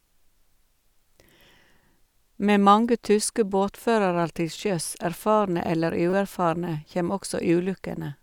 Med mange tyske båtførarar til sjøs, erfarne eller uerfarne, kjem også ulukkene.